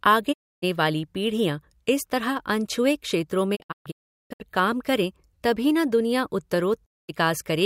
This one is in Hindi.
आगे आने वाली पीढियाँ इस तरह अनछुए क्षेत्रों में आगे बढक़र काम करें तभी न दुनिया उत्तरोत्तर विकास